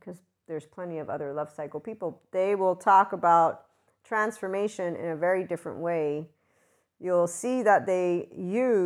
because there's plenty of other love cycle people, they will talk about transformation in a very different way. You'll see that they use